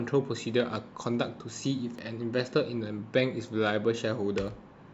control procedures are conducted to see if an investor in a bank is a reliable shareholder